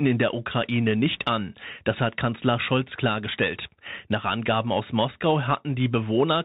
in der Ukraine nicht an. Das hat Kanzler Scholz klargestellt. Nach Angaben aus Moskau hatten die Bewohner